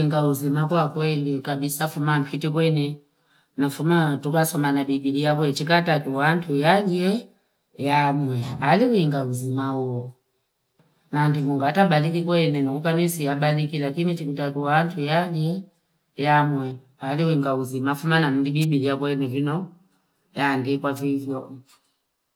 inga uzima kuwa kwenye kabisa fuma kitu kwenye na fuma tukasoma na biblia kwenye chikata kuwa atu yaje ya mwe hali uinga uzima uo Na ndimu baata baliki kwenye na uka nisi ya baliki lakini chikuta kuwa atu yaje ya mwe hali uinga uzima fuma na muli biblia kwenye mbuno ya ndipo vivyo.